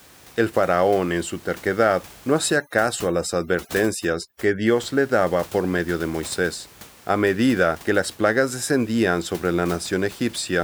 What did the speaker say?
El faraón, en su terquedad, no hacía caso a las advertencias que Dios le daba por medio de Moisés. A medida que las plagas descendían sobre la nación egipcia,